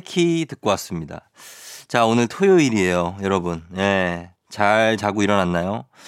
i 듣고 왔습니다. 자 오늘 토요일이에요 여러분. 예. 잘 자고 일어났나요?